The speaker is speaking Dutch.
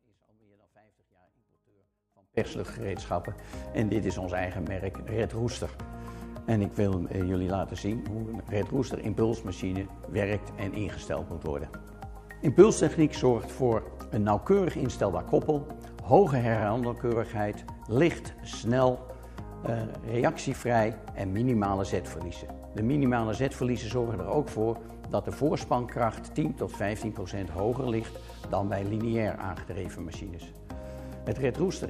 persluchtgereedschappen en dit is ons eigen merk Red Rooster. En ik wil eh, jullie laten zien hoe een Red Rooster impulsmachine werkt en ingesteld moet worden. Impulstechniek zorgt voor een nauwkeurig instelbaar koppel, hoge herhandelkeurigheid, licht, snel uh, reactievrij en minimale zetverliezen. De minimale zetverliezen zorgen er ook voor dat de voorspankracht 10 tot 15 procent hoger ligt dan bij lineair aangedreven machines. Het Red Rooster